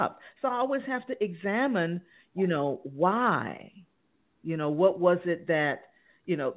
So I always have to examine, you know, why, you know, what was it that, you know,